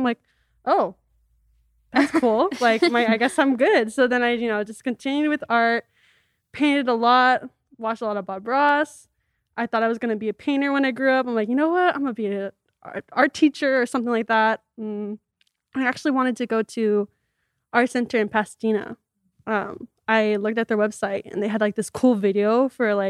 like, "Oh, that's cool. like, my I guess I'm good." So then I, you know, just continued with art, painted a lot, watched a lot of Bob Ross. I thought I was gonna be a painter when I grew up. I'm like, you know what? I'm gonna be an art, art teacher or something like that. And mm, I actually wanted to go to art center in Pasadena. Um, I looked at their website and they had like this cool video for like